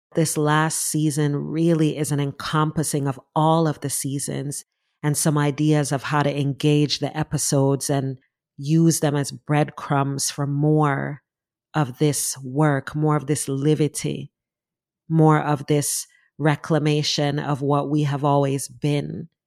This last season really is an encompassing of all of the seasons and some ideas of how to engage the episodes and use them as breadcrumbs for more of this work, more of this livity, more of this reclamation of what we have always been